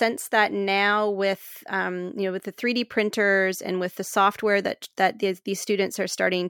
since that now with um, you know with the three D printers and with the software that that these, these students are starting